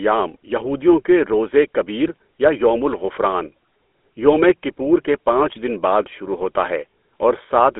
خیام یہودیوں کے روزہ کبیر یا یومُ الغُفران - یومِ کِپور کے پانچ دن بعد شروع ہوتا ہے اور سات